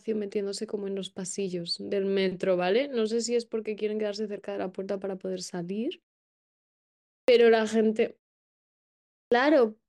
metiéndose como en los pasillos del metro, ¿vale? No sé si es porque quieren quedarse cerca de la puerta para poder salir, pero la gente, claro,